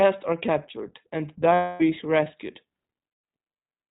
rest are captured, and Dietrich rescued.